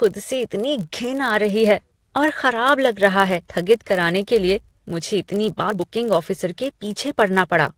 खुद से इतनी घिन आ रही है और खराब लगा रहा है स्थगित कराने के लिए, मुझे इतनी बार बुकिंग ऑफिसर के पीछे पड़ना पड़ा।